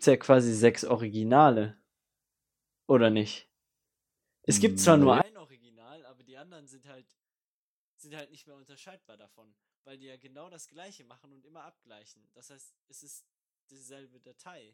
es ja quasi sechs Originale. Oder nicht? Es gibt zwar nur ein Original, aber die anderen sind halt, sind halt nicht mehr unterscheidbar davon, weil die ja genau das gleiche machen und immer abgleichen. Das heißt, es ist dieselbe Datei.